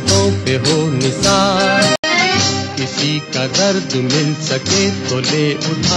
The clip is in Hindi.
पे हो निसार किसी का दर्द मिल सके तो ले उठा